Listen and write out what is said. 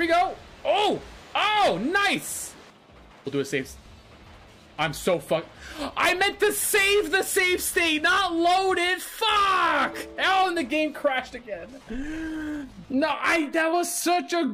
we go. Oh! Oh, nice! We'll do a safe... I'm so fuck. I meant to save the save state, not load it. Fuck! Oh, and the game crashed again. No, I that was such a